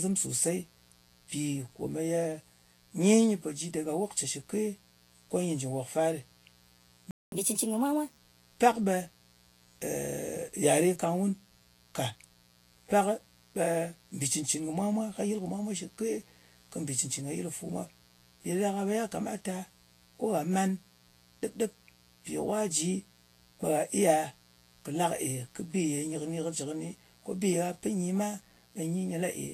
sosey. Mpì nyi, nyɨ po ji ɗàga wok ce shɨke ko nyɨ jɨ nwòk fa ɗɨ. Mbì cɨn-cɨn kɨ mwa mwā pak ɓe yare kang wun ka. Pak ɓe mbì cɨn-cɨn kɨ mwa mwā ka yɨl kɨ mwa shɨke kɨ mbì cɨn-cɨn ka yɨl fu mwa. Mpì ɗa ɗak-a ɓe ya kamata, ko ghà man ɗɨp-ɗɨp, mpì kwa ji, ɓe gha iya kɨ la kɨ e kɨ bi kɨ jɨ kɨni. Bi ye gha pɨ nyi ma, ɓe nyi nyɨ la e